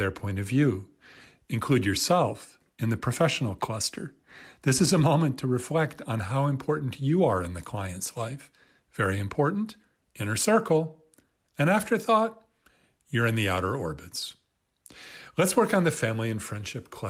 their point of view. Include yourself in the professional cluster. This is a moment to reflect on how important you are in the client's life. Very important, inner circle. And afterthought, you're in the outer orbits. Let's work on the family and friendship